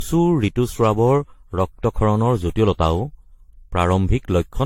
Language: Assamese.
প্ৰচুৰ ঋতুস্ৰাৱৰ ৰক্তক্ষৰণৰ জটিলতাও প্ৰাৰম্ভিক লক্ষণ